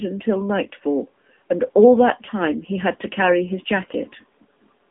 until nightfall, and all that time he had to carry his jacket.